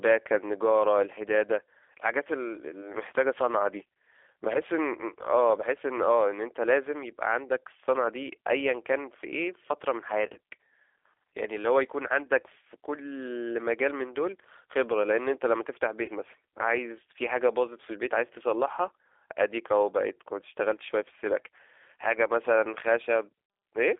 السباكة النجارة الحدادة الحاجات ال- اللي محتاجة صنعة دي بحس ان اه بحس ان اه ان انت لازم يبقى عندك الصنعة دي ايا كان في ايه في فترة من حياتك يعني اللي هو يكون عندك في كل مجال من دول خبرة لأن أنت لما تفتح بيت مثلا عايز في حاجة باظت في البيت عايز تصلحها أديك أهو بقيت كنت اشتغلت شوية في السباكة حاجة مثلا خشب إيه؟